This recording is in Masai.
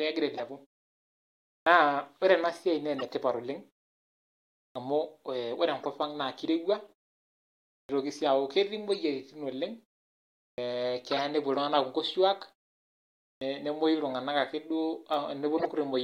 amu keirowua enkop ooleng na kekumok si